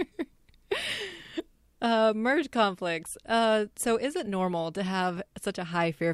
here. Uh, merge conflicts. Uh, so, is it normal to have such a high fear